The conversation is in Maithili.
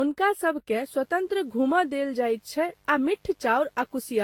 हुनकासबकेँ स्वतन्त्र घूमय देल जाइत छै आ मिट्ठ चाउर आ कुसियार